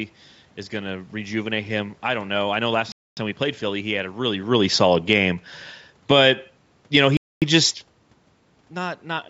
is going to rejuvenate him. I don't know. I know last time we played Philly, he had a really really solid game, but you know he just not not